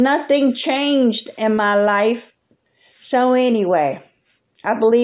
nothing changed in my life. So, anyway, I believe